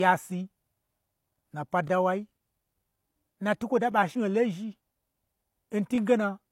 nya sii, n na pan dawa yii, n na twu kwo da n ɓa shni nyi lolo nzhi, n tunge, na